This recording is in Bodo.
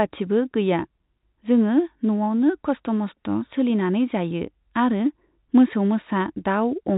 रुवाथिबो गैया। जोङो न'आवनो खस्थ' मस्थ' सोलिनानै जायो आरो मोसौ मोसा, दाउ